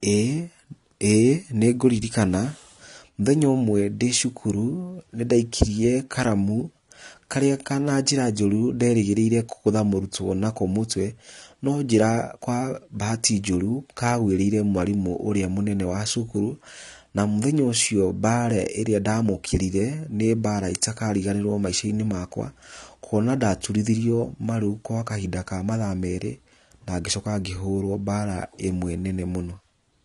ĩ ĩ nĩngũririkana mũthenya ũmwe ndĩ cukuru nĩndaikirie karamu karĩa ka na njĩra njũrũ nderĩgĩrĩire kũgũtha mũrũtwo nako mũtwe, no njĩra kwa bahati njũrũ kagwĩrĩire mwarimũ ũrĩa mũnene wa cukuru na mũthenya ũcio mbara ĩrĩa ndamũkĩrire nĩ mbara itakariganĩrwo maica-inĩ makwa kũona ndaturithirio marũ kwa kahinda ka mathaa merĩ na ngĩcoka ngĩhũrwo mbara imwe nene mũno.